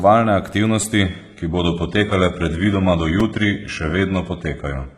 aktivnosti, ki bodo potekale predvidoma do jutri, še vedno potekajo.